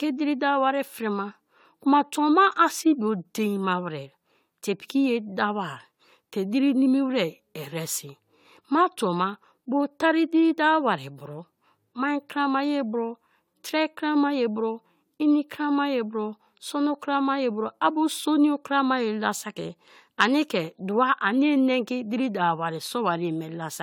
ki din dawo wari frima kma tuoma isibio dein ma were te pikiye dawa-e te diri nimi were eresi ma tuoma bo tari diri dawo wari bro, mai krama ye bro, tre krama ye bro, ini krama ye bro, sono krama ye bro, abo sonio kran-a, ye la saki ani ike dua anie nergi dire dawo wari so barie me la